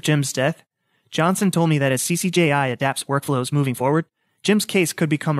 Jim's death, Johnson told me that as CCJI adapts workflows moving forward, Jim's case could become